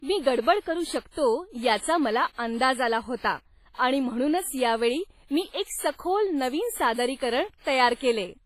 मी गडबड करू शकतो याचा मला अंदाज आला होता आणि म्हणूनच यावेळी मी एक सखोल नवीन सादरीकरण तयार केले.